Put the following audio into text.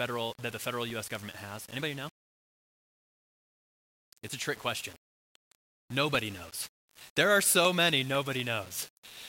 federal that the federal U.S. government has? Anybody know? It's a trick question. Nobody knows. There are so many nobody knows.